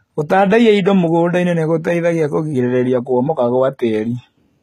Gũtandaiya indo mũgundainĩ nĩgũteithagia kũrigĩrĩria kũmomoka gwa tĩri.